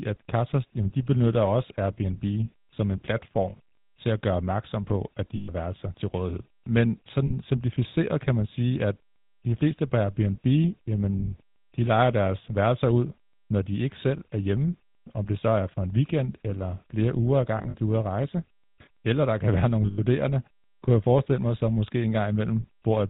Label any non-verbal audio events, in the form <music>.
at Casas, jamen, de benytter også Airbnb som en platform til at gøre opmærksom på, at de værelser til rådighed. Men sådan simplificeret kan man sige, at de fleste på Airbnb, jamen, de leger deres værelser ud, når de ikke selv er hjemme, om det så er for en weekend eller flere uger ad gangen, de er ude at rejse. Eller der kan <laughs> være nogle studerende, kunne jeg forestille mig, som måske en gang imellem bor et